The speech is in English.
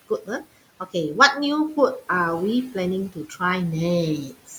good ah okay what new food are we planning to try next